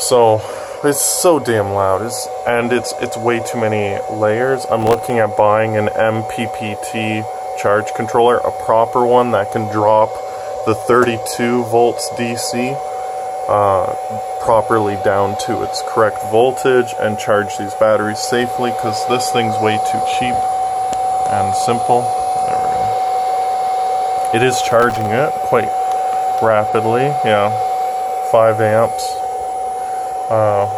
So it's so damn loud. It's and it's it's way too many layers. I'm looking at buying an MPPT charge controller, a proper one that can drop the 32 volts DC uh, properly down to its correct voltage and charge these batteries safely because this thing's way too cheap and simple. There we go. It is charging it quite rapidly, yeah, 5 amps. Uh,